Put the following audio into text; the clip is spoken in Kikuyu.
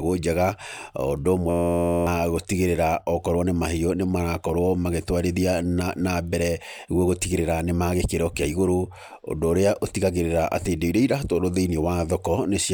mbegũ njega, o ũndũ ũmwe na gũtigĩrĩra okorwo nĩ mahiũ nĩ marakorwo magĩtwarithia na mbere, nĩgũo gũtigĩrĩra nĩ magĩkĩro kia igũrũ. Ũndũ ũrĩa ũtigagĩrĩra atĩ indo iria ĩratwarwo thĩiniĩ wa thoko nĩ cia